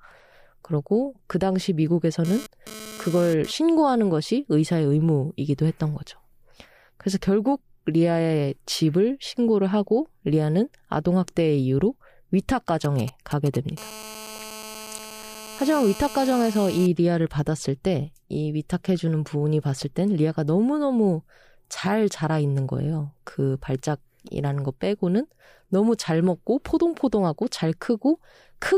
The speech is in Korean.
그러고 그 당시 미국에서는 그걸 신고하는 것이 의사의 의무이기도 했던 거죠. 그래서 결국 리아의 집을 신고를 하고 리아는 아동학대의 이유로 위탁가정에 가게 됩니다. 하지만 위탁가정에서 이 리아를 받았을 때, 이 위탁해주는 부인이 봤을 땐 리아가 너무너무 잘 자라있는 거예요. 그 발작이라는 거 빼고는 너무 잘 먹고, 포동포동하고, 잘 크고, 크게